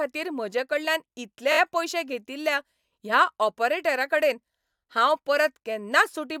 म्हजेकडल्यान इतले पयशे घेतिल्ल्या ह्या ऑपरेटराकडेन हांव परत केन्नाच सुटी